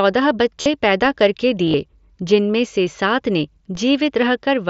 चौदह बच्चे पैदा करके दिए, जिनमें से सात ने जीवित रह कर